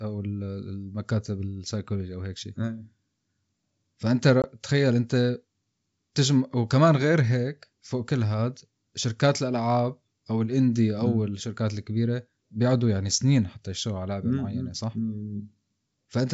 او المكاتب السايكولوجي او هيك شيء آه. فانت تخيل انت تجمع وكمان غير هيك فوق كل هاد شركات الالعاب او الاندي او م. الشركات الكبيره بيقعدوا يعني سنين حتى يشتغلوا على لعبه معينه صح؟ م. فانت